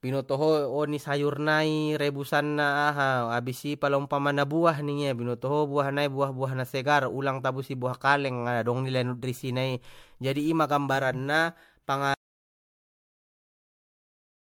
Binoto ho sayur nai rebusanna aha habis i pala umpamana buah ningia binotoho buah nai buah buah na segar ulang tabusi buah kaleng nga dong nilai nutrisina i jadi ima gambaran na pangaruh